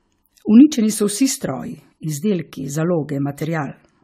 Uničeni so vsi stroji, izdelki, zaloge, material ...